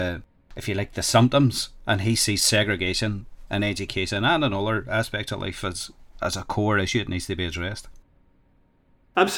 if you like, the symptoms, and he sees segregation and education and in other aspects of life as, as a core issue that needs to be addressed.